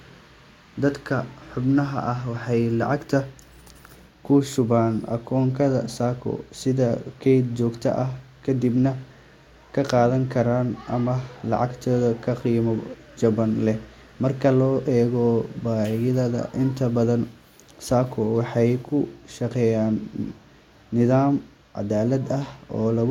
Dadka xubnaha ah waxay lacag ku shubaan akoonnada SACCO sida kayd joogto ah, kadibna marka ay baahiyaan ama qorsheeyaan, waxay ka qaadan karaan amaah lacageed oo qiimo jaban leh marka loo eego bangiyada. Inta badan SACCO waxay ku shaqeeyaan nidaam cadaalad ah oo lagu